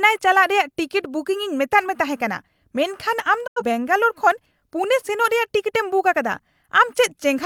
ᱪᱟᱞᱟᱣ ᱨᱮᱭᱟᱜ ticket booking ᱤᱧ ᱢᱮᱛᱟᱫ ᱢᱮ ᱛᱟᱦᱮᱸ ᱠᱟᱱᱟ ᱢᱮᱱᱠᱷᱟᱱ ᱟᱢ ᱵᱮᱝᱜᱟᱞᱳᱨ ᱠᱷᱚᱱ ᱯᱩᱱᱮ ᱥᱮᱱᱚᱜ ᱨᱮᱭᱟᱜ ᱴᱤᱠᱤᱴᱮᱢ ᱵᱩᱠ ᱟᱠᱟᱫᱟ ᱾ ᱟᱢ ᱪᱮᱫ ᱪᱮᱸᱜᱷᱟᱣ